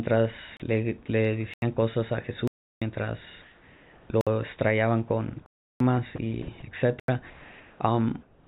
mientras le, decían cosas a Jesús mientras lo estrellaban con, ramas y etcétera,